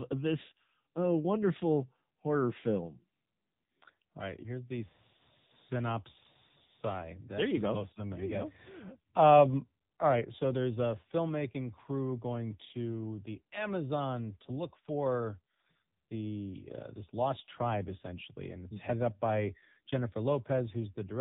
this uh, wonderful horror film. All right, here's the synopsis. That's there you as go. close as I'm going to get. Go. Um, all right, so there's a filmmaking crew going to the Amazon to look for the uh, this lost tribe essentially, and it's mm-hmm. headed up by Jennifer Lopez, who's the